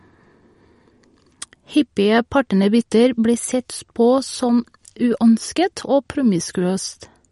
Hyppige partnerbytter blir sett på som uønsket og promiskuøst.